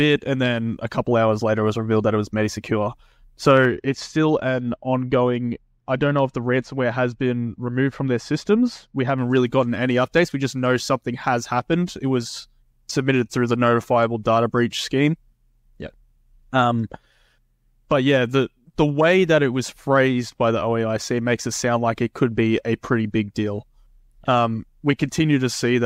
bit, and then a couple hours later, it was revealed that it was MediSecure. So it's still an ongoing. I don't know if the ransomware has been removed from their systems. We haven't really gotten any updates. We just know something has happened. It was submitted through the notifiable data breach scheme. Yeah. Um, but yeah, the the way that it was phrased by the OAIC makes it sound like it could be a pretty big deal. Um, we continue to see